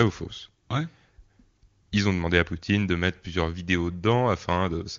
ou fausse. Ouais. Ils ont demandé à Poutine de mettre plusieurs vidéos dedans afin de